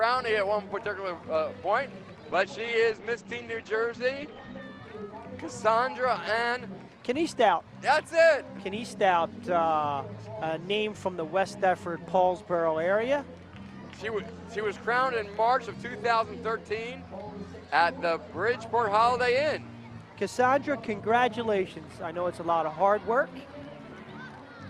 brownie at one particular uh, point, but she is Miss Teen New Jersey, Cassandra and Kenny Stout. That's it. Kenny Stout, uh, a name from the West Deptford Paulsboro area. She, she was crowned in March of 2013 at the Bridgeport Holiday Inn. Cassandra, congratulations. I know it's a lot of hard work.